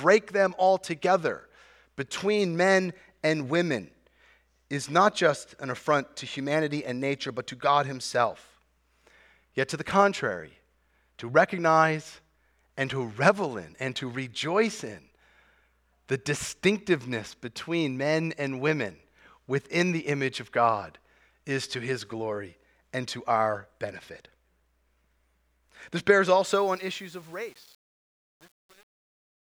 break them altogether between men and women is not just an affront to humanity and nature, but to God himself. Yet to the contrary, to recognize and to revel in and to rejoice in the distinctiveness between men and women within the image of God is to his glory and to our benefit. This bears also on issues of race. This clearly teaches